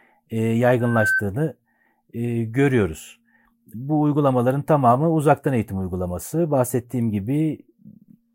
e, yaygınlaştığını e, görüyoruz. Bu uygulamaların tamamı uzaktan eğitim uygulaması. Bahsettiğim gibi